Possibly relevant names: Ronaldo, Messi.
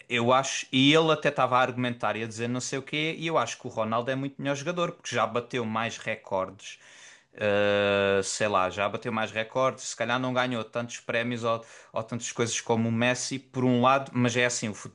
eu acho, e ele até estava a argumentar e a dizer não sei o quê, e eu acho que o Ronaldo é muito melhor jogador, porque já bateu mais recordes, uh, sei lá, já bateu mais recordes, se calhar não ganhou tantos prémios ou, ou tantas coisas como o Messi, por um lado, mas é assim, o futebol